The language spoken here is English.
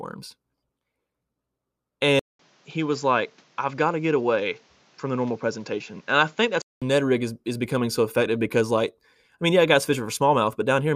worms, and he was like, I've got to get away from the normal presentation, and I think that's what the Ned rig is is becoming so effective because like, I mean, yeah, guys fishing for smallmouth, but down here, I